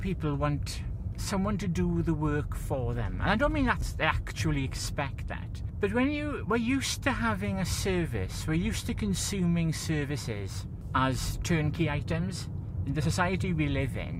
people want someone to do the work for them, and I don't mean that they actually expect that. But when you we're used to having a service, we're used to consuming services as turnkey items. In the society we live in,